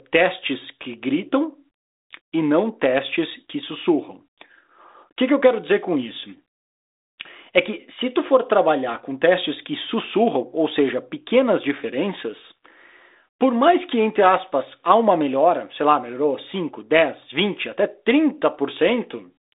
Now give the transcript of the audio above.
testes que gritam e não testes que sussurram. O que, que eu quero dizer com isso? É que se tu for trabalhar com testes que sussurram, ou seja, pequenas diferenças, por mais que, entre aspas, há uma melhora, sei lá, melhorou 5, 10, 20, até 30%,